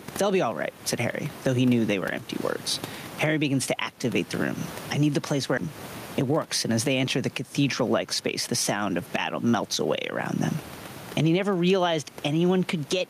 They'll be all right, said Harry, though he knew they were empty words. Harry begins to activate the room. I need the place where It works, and as they enter the cathedral like space, the sound of battle melts away around them. And he never realized anyone could get